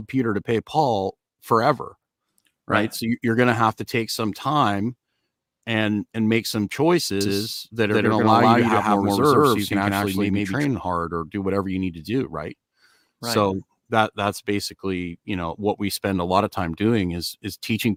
Peter to pay Paul forever right? So you're going to have to take some time and and make some choices that are going to allow you to have more reserves so you can actually maybe train hard or do whatever you need to do, right? right. So that that's basically, you know, what we spend a lot of time doing is is teaching